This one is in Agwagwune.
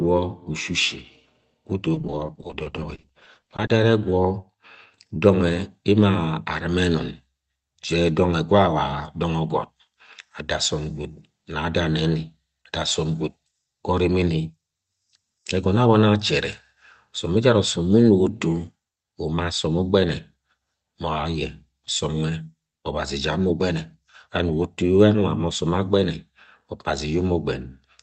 gwọ ushushi odo gwọ udodogi adono anẹ gwo dọnghe emo artma. Inun je dọnge gwa wa dọng-ẹ- ogọt ada asọm gwud nẹ ada nẹ ni, da asọm gwud ya orimini egọnọ abọni achere ọsọm ẹjara ọsọm we unuge utu uma asọm ugbẹni ma aye ọsọm nwẹ ọbazi ja mọ ugbene anugo utu ye anung ama ọsọm agbẹnẹ obazi ye umugben